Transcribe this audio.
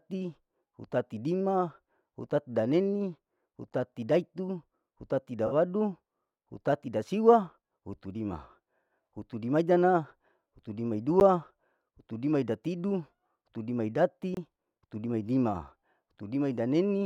hutatidima, hutatidaneni, hutatidaitu, hutatidawaddu, hutatidasiwa, hutudima, hutudimaiidana, hutudimaidua, hutudimaidatidu, hutudimaidati, hutudimaidima, hutudimadaneni,